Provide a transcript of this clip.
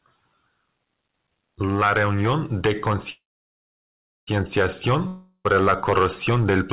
La reunión de concienciación sobre la corrosión del